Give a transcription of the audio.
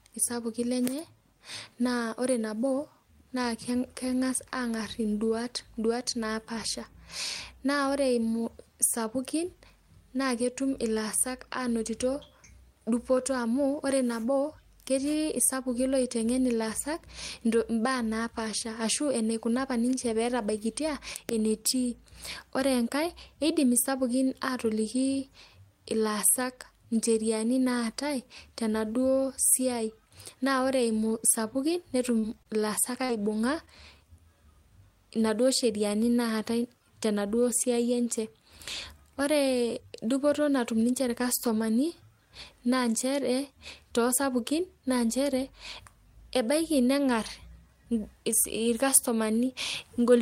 naa ore nabo, naa keng'as aang'arr induat naapaasha. Naa ore eimu isapukin, naa ketum ilaasak ainotito dupoto amu ore nabo, ketii isapukin iloiteng'en ilaasak imbaak naapaasha ashu enikuna opa ninche peetabaikitia enetii. Ore enkae, eidim isapukin aatoliki ilaasak incheriani naatae tenaduo siai. Naa ore eimu isapukin netum ilaasak aibung'a inaduo sheriani naatae tenaduo siai enche. Ore dupoto natum ninche irkastomani naa nchere, too sapukin naa nchere, ebaiki neng'arr irkastomani